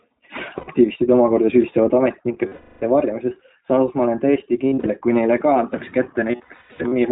Aktivistid omakorda süüdistavad ametnikke varjamises, samas ma olen täiesti kindel, et kui neile ka antaks kätte näiteks SMI